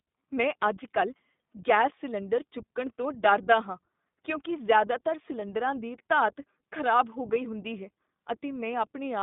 ਮੈਂ ਅੱਜ ਕੱਲ੍ਹ ਗੈਸ ਸਿਲੰਡਰ ਚੁੱਕਣ ਤੋਂ ਡਰਦਾ ਹਾਂ ਕਿਉਂਕਿ ਜ਼ਿਆਦਾਤਰ ਸਿਲੰਡਰਾਂ ਦੀ ਧਾਤ ਖ਼ਰਾਬ ਹੋ ਗਈ ਹੁੰਦੀ ਹੈ ਅਤੇ ਮੈਂ ਆਪਣੇ